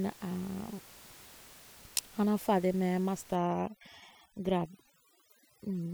han er ferdig med mastergradoppgaven.